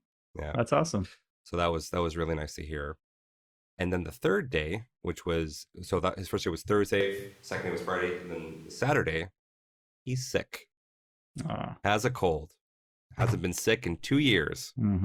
Yeah, that's awesome. So that was that was really nice to hear. And then the third day, which was so that his first day was Thursday, second day was Friday, and then the Saturday, he's sick, uh. has a cold, hasn't been sick in two years, mm-hmm.